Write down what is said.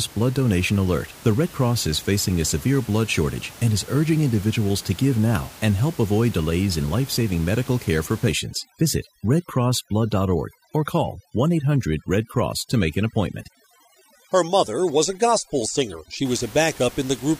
blood donation alert. The Red Cross is facing a severe blood shortage and is urging individuals to give now and help avoid delays in life saving medical care for patients. Visit redcrossblood.org or call 1 800 Red Cross to make an appointment. Her mother was a gospel singer. She was a backup in the group